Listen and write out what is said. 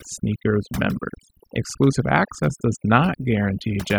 sneakers members. Exclusive access does not guarantee